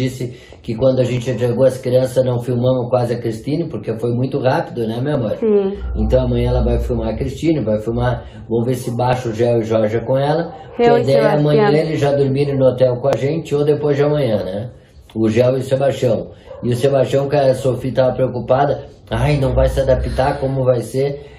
disse que quando a gente entregou as crianças não filmamos quase a Cristina, porque foi muito rápido, né, meu amor? Sim. Então amanhã ela vai filmar a Cristina, vai filmar, vamos ver se baixa o Gel e o Jorge com ela. É, porque a ideia é amanhã eles já dormirem no hotel com a gente ou depois de amanhã, né? O Gel e o Sebastião. E o Sebastião, que a Sofia estava preocupada, ai, não vai se adaptar, como vai ser?